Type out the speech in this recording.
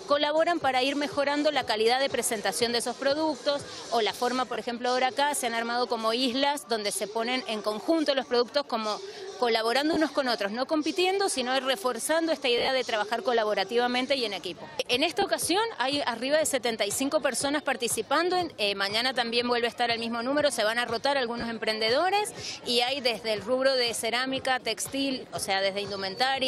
colaboran para ir mejorando la calidad de presentación de esos productos o la forma, por ejemplo, ahora acá se han armado como islas donde se ponen en conjunto productos como colaborando unos con otros, no compitiendo, sino reforzando esta idea de trabajar colaborativamente y en equipo. En esta ocasión hay arriba de 75 personas participando, eh, mañana también vuelve a estar el mismo número, se van a rotar algunos emprendedores y hay desde el rubro de cerámica, textil, o sea, desde indumentaria,